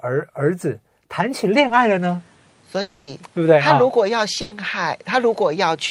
儿儿子谈起恋爱了呢？所以，对不对？他如果要陷害，他如果要去